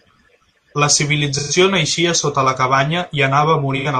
La civilització naixia sota la cabanya i anava a morir en